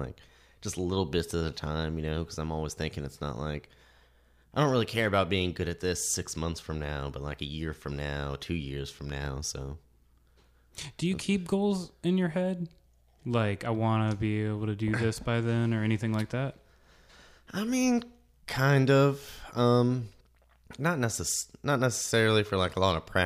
like just a little bits at a time, you know, because I'm always thinking it's not like I don't really care about being good at this six months from now, but like a year from now, two years from now. So, do you keep goals in your head? like I want to be able to do this by then or anything like that? I mean, kind of. Um, not necess- not necessarily for like a lot of